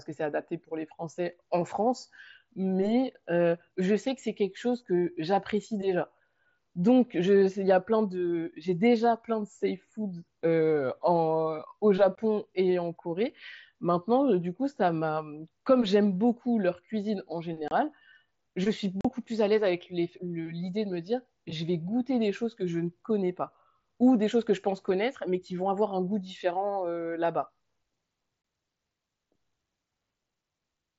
que c'est adapté pour les Français en France, mais euh, je sais que c'est quelque chose que j'apprécie déjà. Donc, je, il y a plein de, j'ai déjà plein de safe food euh, en, au Japon et en Corée. Maintenant, euh, du coup, ça m'a, comme j'aime beaucoup leur cuisine en général je suis beaucoup plus à l'aise avec les- le- l'idée de me dire, je vais goûter des choses que je ne connais pas, ou des choses que je pense connaître, mais qui vont avoir un goût différent euh, là-bas.